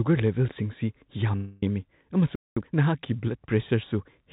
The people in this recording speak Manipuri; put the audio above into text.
ꯁꯨꯒꯔ ꯂꯦꯚꯦꯜꯁꯤꯡꯁꯤ ꯌꯥꯝꯅ ꯅꯦꯝꯃꯤ, ꯑꯃꯁꯨꯡ ꯅꯍꯥꯛꯀꯤ ꯕ꯭ꯂꯗ ꯄ꯭ꯔꯦꯁꯔꯁꯨ